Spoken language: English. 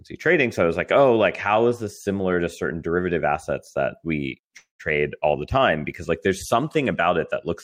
trading. So I was like, oh, like, how is this similar to certain derivative assets that we trade all the time? Because, like, there's something about it that looks